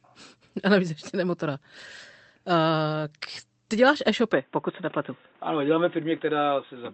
A navíc ještě nemotora. Uh, k- ty děláš e-shopy, pokud se nepletu. Ano, děláme firmě, která se zabývá